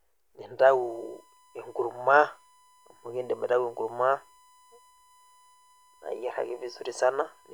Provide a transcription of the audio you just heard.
nintau enkurma, amu kidim aitau enkurma, naayier ake vizuri sana tenidip